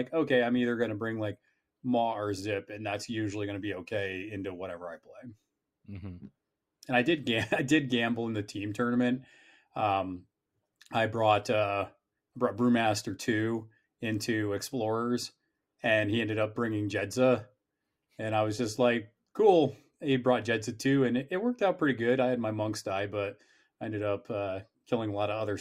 okay, I'm either going to bring like Maw or Zip, and that's usually going to be okay into whatever I play. Mm-hmm and I did ga- I did gamble in the team tournament. Um, I brought uh, brought Brewmaster two into Explorers, and he ended up bringing Jedza, and I was just like, cool. He brought Jedza two, and it, it worked out pretty good. I had my monks die, but I ended up uh, killing a lot of other